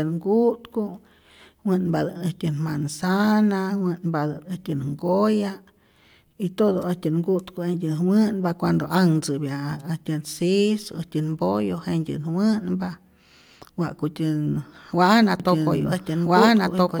nku'tku, wa'npatät äjtyän manzana, wä'npatät äjtyän nkoya', y todo äjtyän nku'tku jejtyän wä'npa cuando anhtzä'pya äjtyän sis, äjtyän mpollo, jejtyän wä'npa wa'kutyän wa jana tokoyu äjtyän nku'tku, jikotyän